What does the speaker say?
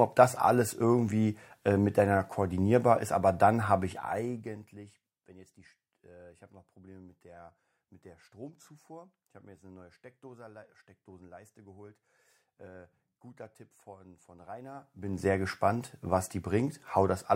ob das alles irgendwie äh, miteinander koordinierbar ist. Aber dann habe ich eigentlich, wenn jetzt die, äh, ich habe noch Probleme mit der, mit der Stromzufuhr. Ich habe mir jetzt eine neue Steckdose, Steckdosenleiste geholt. Äh, guter Tipp von, von Rainer. Bin sehr gespannt, was die bringt. Hau das